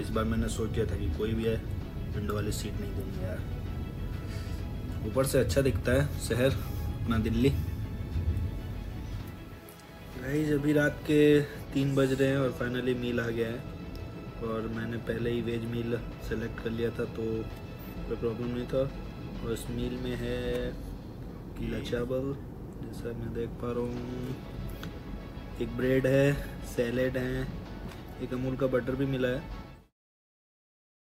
इस बार मैंने सोच लिया था कि कोई भी है विंडो वाली सीट नहीं देनी यार ऊपर से अच्छा दिखता है शहर अपना दिल्ली गाइज अभी रात के तीन बज रहे हैं और फाइनली मील आ गया है और मैंने पहले ही वेज मील सेलेक्ट कर लिया था तो कोई प्रॉब्लम नहीं था और इस मील में है पीला चावल जैसा मैं देख पा रहा हूँ एक ब्रेड है सैलेड है एक अमूल का बटर भी मिला है और एक